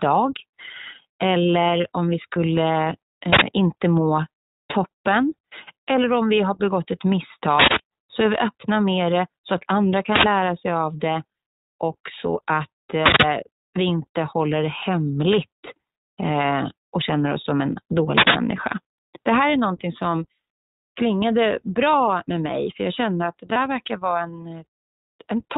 dag eller om vi skulle eh, inte må toppen eller om vi har begått ett misstag så är vi öppna med det så att andra kan lära sig av det och så att eh, vi inte håller det hemligt eh, och känner oss som en dålig människa. Det här är någonting som klingade bra med mig, för jag kände att det där verkar vara en, en